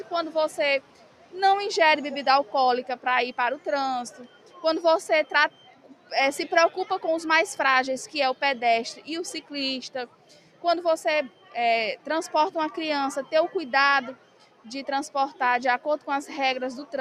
quando você não ingere bebida alcoólica para ir para o trânsito, quando você trata, é, se preocupa com os mais frágeis, que é o pedestre e o ciclista, quando você é, transporta uma criança, ter o cuidado de transportar de acordo com as regras do